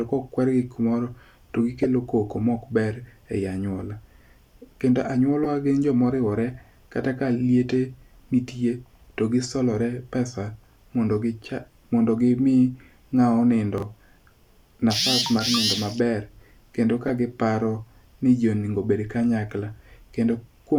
kokwagi gimoro to gikelo koko maok ber ei anyuola. Kendo anyuola wa gin jok ma oriwore kata ka liel nitie to giriwore mo do gimi ng'at ma onindo nafas mar nindo maber kendo ka giparo niji onego obed kanyakla. Kendo kuom